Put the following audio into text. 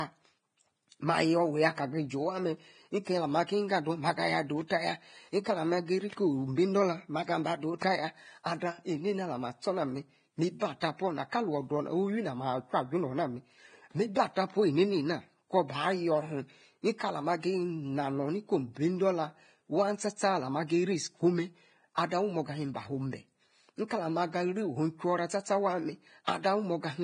ma. yor wey aki ju waa-mer nikeyi alah ma ki. niggo acloo ma ayor adoo taya. kalah ma. agiri. niko obi-idola. ma doo. taya. ada enena na-ma stor na mer mi-bi ata-puu. owi. na-ma-aha. achu. aju-nu. na mer. mi-bi aa-puu orr anena kor. ba yor. him nikalah. ma geyi a him nanpr iri. ikume. ada morga. him mba fuu. beem nkalah. magi-iri oh-him. chora waa. sta-sta mer